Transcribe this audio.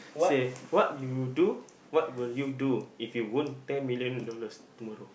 say what you do what will you do if you won ten million dollars tomorrow